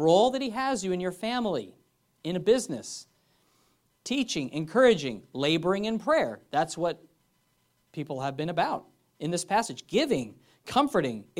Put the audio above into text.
role that He has you in your family, in a business, teaching, encouraging, laboring in prayer. That's what people have been about in this passage giving, comforting,